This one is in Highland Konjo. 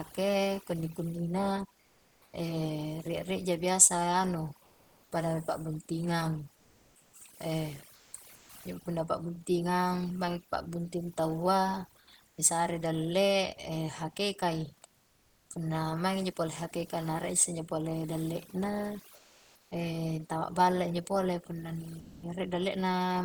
pake kunni-kunni na, rie-rieja biasa anu, pada pa'buntingang, injo punna pa'buntingang, maingi pa'bunting tau a, ni sare dalle hakeka i, punna maing injo pole hakeka na rie isse injo pole dallena e tama balla injo pole punna nu rie dallena